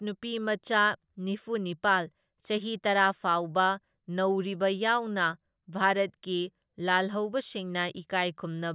ꯅꯨꯄꯤꯃꯆꯥ ꯅꯤꯐꯨꯅꯤꯄꯥꯜ, ꯆꯍꯤ ꯇꯔꯥ ꯐꯥꯎꯕ ꯅꯧꯔꯤꯕ ꯌꯥꯎꯅ ꯚꯥꯔꯠꯀꯤ ꯂꯥꯜꯍꯧꯕꯁꯤꯡꯅ ꯏꯀꯥꯏ ꯈꯨꯝꯅꯕ